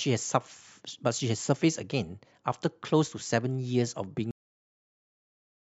she has but she has surfaced again after close to seven years of being